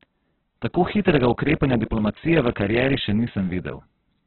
Tako hitrega ukrepanja diplomacije v karieri še nisem videl.